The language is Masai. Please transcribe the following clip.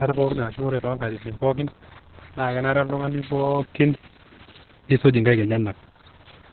pookin ashu toonkatitin pookin naa kenare oltungani nisuj inkaik enyenak